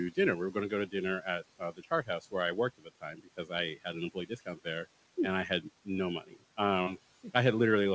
dinner. We were going to go to dinner at uh, the Chart House where I worked at the time because I had an employee discount there hmm. and I had no money. Um, I had literally